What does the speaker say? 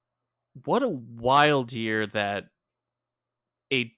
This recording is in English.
what a wild year that a